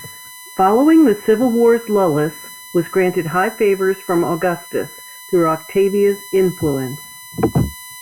Following the civil wars Iullus was granted high favours from Augustus, through Octavia's influence.